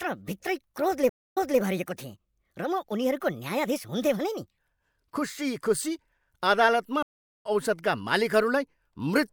भित्रै क्रोधले भरिएको थिएँ र म उनीहरूको न्यायाधीश हुन्थेँ भने नि खुसी खुसी अदालतमा लागुऔषधका मालिकहरूलाई